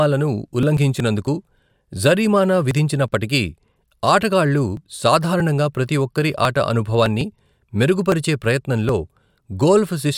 నియమాలను ఉల్లంఘించినందుకు జరిమానా విధించనప్పటికీ, ఆటగాళ్ళు సాధారణంగా ప్రతి ఒక్కరి ఆట అనుభవాన్ని మెరుగుపరిచే ప్రయత్నంలో గోల్ప్